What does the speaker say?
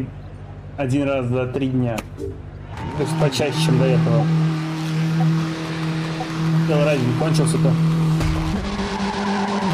один раз за три дня. То есть почаще, чем до этого. Телрайдинг кончился-то.